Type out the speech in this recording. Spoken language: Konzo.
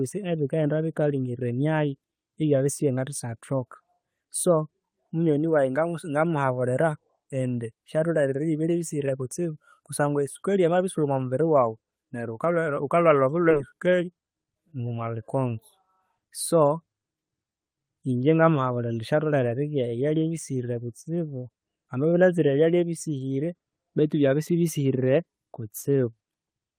byosi ebikaghenda bikalingiriraniayo ibyabya isibyangathasyathoka. So munywani wayi ngamuhabulira indi syatholer erirya ebylhya ebisihire kutsibukusangwa esukalhi yamabirisulha omwa mubiri waghu, ghukalwalha obulhwere mwa sukali omwa lhukonzo so, ingye ngamuhabulha indi syatholerer erirya ebyalhya ebisihirirer kutsibu. Amabya inianzire ebyalhya ebisishire beithu ibyabya isibisihire kutsibi.